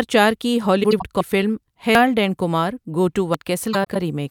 چار کی ہالی would film Harold and Kumar go to White Castle کا ریمیک